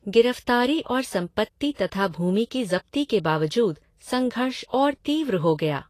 गिरफ़्तारी और संपत्ति तथा भूमि की ज़ब्ती के बावजूद संघर्ष और तीव्र हो गया।